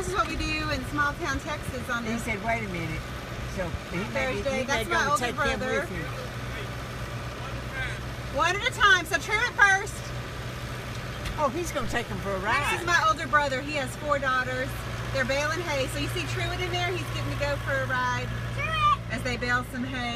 this is what we do in small town Texas on this. He said, wait a minute. So Thursday, that's my older brother. One at a time. So trim it first. Oh, he's going to take them for a ride. This is my older brother. He has four daughters. They're baling hay. So you see Truett in there? He's getting to go for a ride. Truett! As they bale some hay.